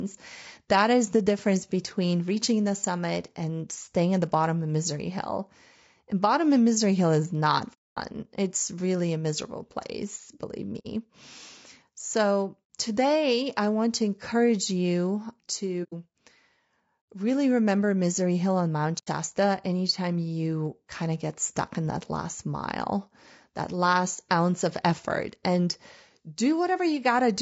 That is the difference between reaching the summit and staying at the bottom of Misery Hill. And bottom of Misery Hill is not fun. It's really a miserable place, believe me. So today I want to encourage you to really remember Misery Hill on Mount Shasta anytime you kind of get stuck in that last mile, that last ounce of effort, and do whatever you got to